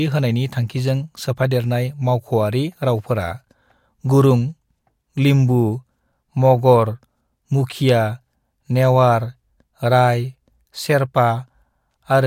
होनायनि थांखिजों सोफादेरनाय मावख'आरि रावफोराव गुरुंग, लिम्बु, मगर, मुखिया, नेवार, राय, शेरपा